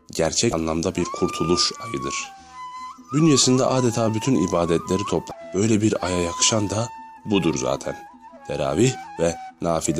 gerçek anlamda bir kurtuluş ayıdır. Bünyesinde adeta bütün ibadetleri toplayan, böyle bir aya yakışan da budur zaten. Teravih ve nafilelerle